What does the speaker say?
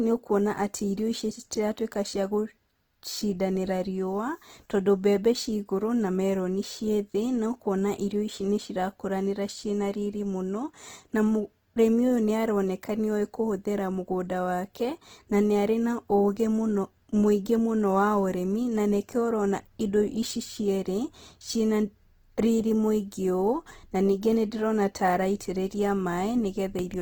nĩ ũkuona atĩ irio ici citiratuĩka cia cindanĩra riũa, tondũ mbembe ci igũrũ na meroni ciĩ thĩ. Na ũkona irio ici nĩ cirakũranĩra ciĩna riri mũno, na mũrĩmi ũyũ nĩ aroneka nĩ oĩ kũhũthĩra mũgũnda wake, na nĩ arĩ na ũũgĩ mũno mũingĩ mũno wa ũrĩmi, na nĩkĩo ũrona indo ici cierĩ, ciĩna riri mũingĩ ũũ. Na ningĩ nĩ ndĩrona ta araitĩrĩria maĩ, nĩgetha irio